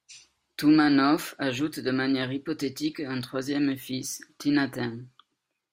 Toumanoff ajoute de manière hypothétique un troisième fils, Tinatin.